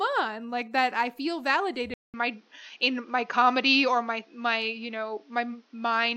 on like that i feel validated in my in my comedy or my my you know my mind